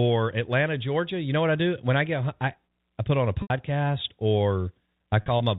or Atlanta, Georgia. You know what I do? When I get I, I put on a podcast or I call my